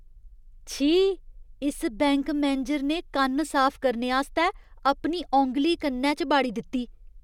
छी। इस bank manager ने कन्न साफ करने आस्तै अपनी औंगली कन्नै च बाड़ी दित्ती ।